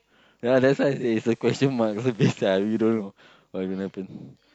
ya that's why I say it's a question mark it's a you don't know what can happen